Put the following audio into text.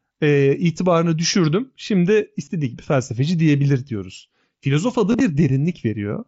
e, itibarını düşürdüm. Şimdi istediği gibi felsefeci diyebilir diyoruz. Filozof adı bir derinlik veriyor.